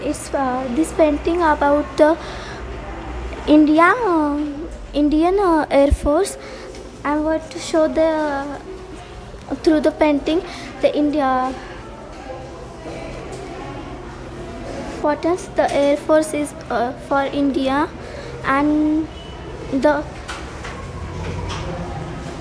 it's uh, this painting about uh, india uh, indian uh, air force i want to show the uh, through the painting the india importance the air force is uh, for india and the